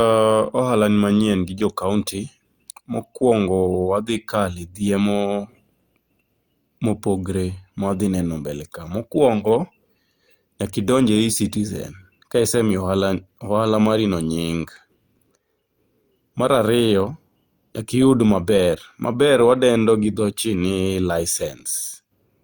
ohalani manyien gi jo kaonti, mokuongo wadhi kalo e dhiemo mopogore ma wadhi neno e mbele ka. Mokuongo nyakam idonj e eCitizen ka isemiyo ohala marino nying. Mar ariyo, nyaka iyud maber, maber wadendo gi dho chin ni licence.